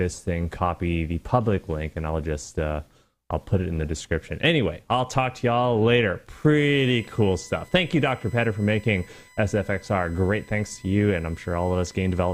this thing, copy the public link, and I'll just uh, I'll put it in the description. Anyway, I'll talk to y'all later. Pretty cool stuff. Thank you, Dr. Petter, for making SFXR great. Thanks to you, and I'm sure all of us game developers